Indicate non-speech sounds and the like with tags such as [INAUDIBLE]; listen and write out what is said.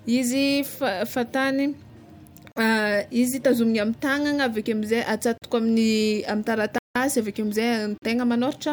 izy fa fatany [HESITATION] izy tazominy amy tagnagna aveke amizay atsatoky amin'ny taratasy aveke amizay antegna magnoratra